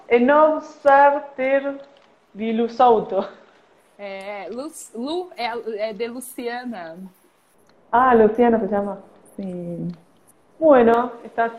Enos de Dilusauto. Luz, Lu é, de Luciana. Ah, Luciana se llama. Bueno, está